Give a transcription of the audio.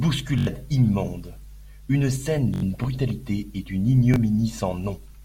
bousculade immonde, une scène d'une brutalité et d'une ignominie sans nom.